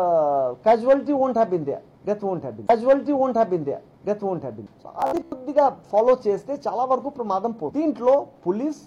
casualty won't happen they death won't happen so అది కొద్దిగా follow చేస్తే చాలా వరకు ప్రమాదం పోతుంది దీంట్లో పోలీస్